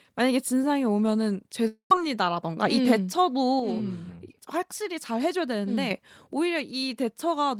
만약에 진상이 오면은 죄송합니다라던가 음. 이 대처도 음. 확실히 잘 해줘야 되는데 음. 오히려 이 대처가 너무